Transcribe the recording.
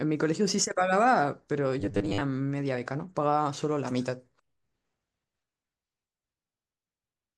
En mi colegio sí se pagaba, pero yo tenía media beca, ¿no? Pagaba solo la mitad.